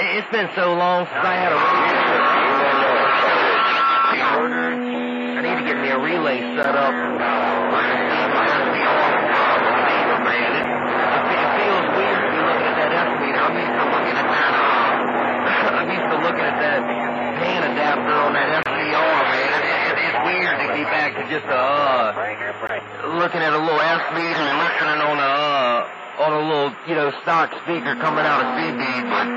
it's been so long since I had a oh, uh, I need to get me a relay set up. Man, it, feels weird to be looking at that S-meter. I'm used to looking at that, I'm used to looking at that pan adapter on that SDR, man. It, it, it's weird to be back to just, uh, looking at a little S-meter and listening on a, uh, on a little, you know, stock speaker coming out of CB, but